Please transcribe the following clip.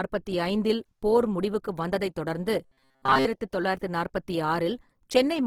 நாற்பத்தி ஐந்தில் போர் முடிவுக்கு வந்ததைத் தொடர்ந்து, ஆயிரத்து தொள்ளாயிரத்து நாற்பத்தி ஆறில் சென்னை